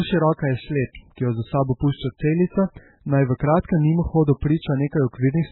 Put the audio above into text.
široka je sled, ki jo za sabo pušča Celica naj v kratkem mimohodu priča nekaj okvirnih